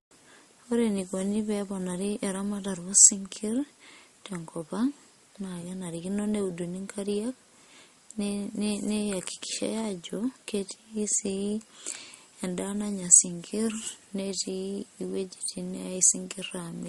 ore enaikoni peponari eramatare osinkir tenkop ang ,na kenarikino neuduni inkariak ne neyakikishai ajo kiti sii endaa nanya isinkir netii iweujitin neyae isinkir amirie.